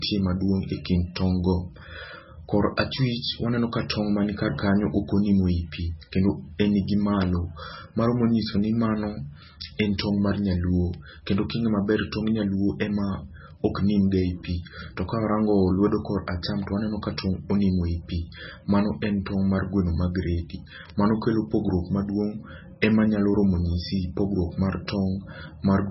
nitie maduong' ekind tong' go, kor achwich waneno ka tong' man kar kanyo ok onimo eipi. En gi malo, en tong' mar nyaluo, kendo ka in maber tong' nyaluo ema ok nim ga eipi. To ka warango lwedo korka acham to waneno ka tong' onimo eipi. Mano en tong' mar gweno mar gredi. Mano kelo pogruok maduong' ema nyalo romo nyisi pogruok mar